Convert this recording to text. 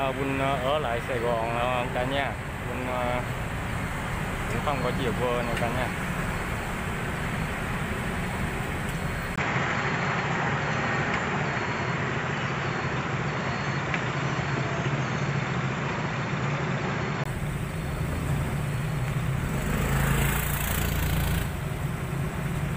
Vinh à, ở lại Sài Gòn à, cả nhà Vinh cũng không có chiều vơ nữa cả nhà